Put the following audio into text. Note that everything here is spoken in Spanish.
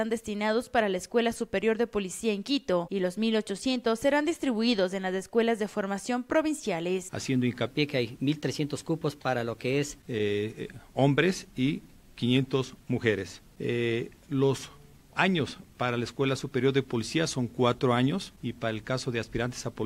destinados para la Escuela Superior de Policía en Quito y los 1.800 serán distribuidos en las escuelas de formación provinciales. Haciendo hincapié que hay 1.300 cupos para lo que es eh, eh, hombres y 500 mujeres. los años. Para la Escuela Superior de Policía son cuatro años y para el caso de aspirantes a